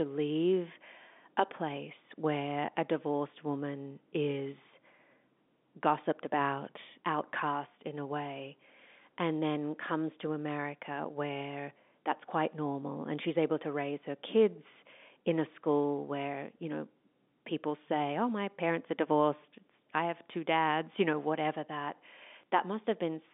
leave a place where a divorced woman is gossiped about, outcast in a way, and then comes to America where that's quite normal and she's able to raise her kids in a school where, you know, people say, "Oh, my parents are divorced. It's, I have two dads," you know, whatever that. That must have been